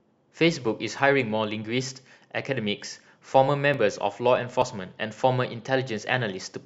Facebook is hiring more linguist academics former members of law enforcement and former intelligence analyst to